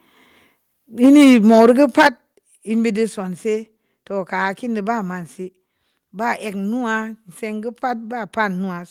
hu mur gə paat əm biidu sonse’ toh ka kiini baman sii ba ek nuwa se'ngə pa'at ba pan nuwa